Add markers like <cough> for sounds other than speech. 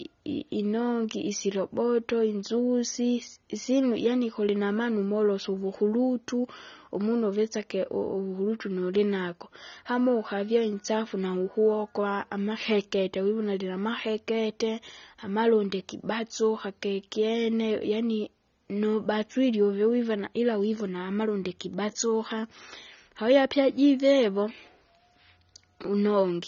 i- i- inongi isiloboto, inzusi si isinu yaani kulinamanu molosu uvukurutu, umunu vitseke u- uvukurutu nulinago, <noise> kama ukavie inchafu na ukuhokwa, amakekete vivona alinahekete, amalundi kibatsuka, kikyene yaani nubaswili uvi wivona ila wivona amalundi kibatsuka. Kawia pia jivevo, unongi